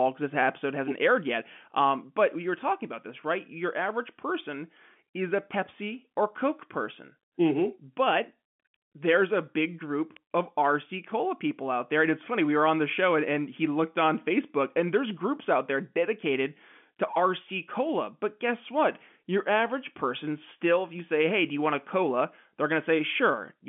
wall because this episode hasn't aired yet. Um, but you were talking about this, right? Your average person is a Pepsi or Coke person. Mm-hmm. But there's a big group of RC Cola people out there. And it's funny, we were on the show and, and he looked on Facebook, and there's groups out there dedicated to RC Cola. But guess what? Your average person still, if you say, hey, do you want a cola? They're going to say, sure.